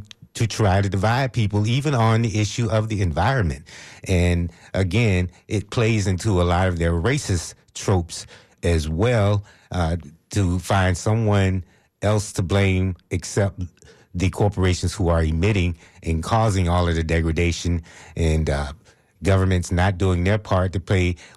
to try to divide people even on the issue of the environment. And again, it plays into a lot of their racist tropes as well uh, to find someone else to blame except the corporations who are emitting and causing all of the degradation and uh, governments not doing their part to pay.